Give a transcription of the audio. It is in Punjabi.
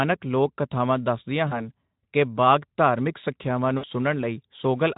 ਲੋਕ ਕਥਾਵਾਂ ਦੱਸਦੀਆਂ ਕਿ ਬਾਘ ਧਾਰਮਿਕ ਸਿੱਖਿਆਵਾਂ ਨੂੰ ਸੁਣਨ ਲਈ ਸੋਗਲ